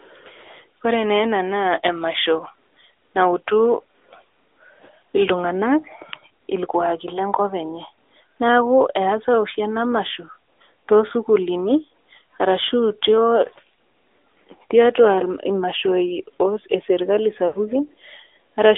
ore naa ena naa emasho, nautu iltung'anak ilkuuaki le nkop enye. neaku easa oshi ena masho, too sukuulini arashu tiatua imashoi ee sirkali sapukin, arashu